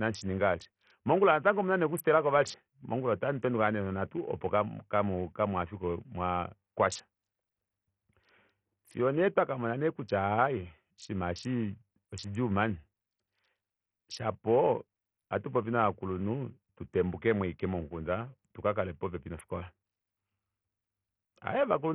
inamushininga vali mongula natango omuna nee okusitelako vali mongula otamu penduka nee nonhatu opo mwahafike kwasha fiyo nee twakamona nee kutya aaye oshinima eshi oundjuu shapo ohatu popi novakulunhu tutembukemo ashike momukunda tuka kale popepi nofikola aaye ovakulunhu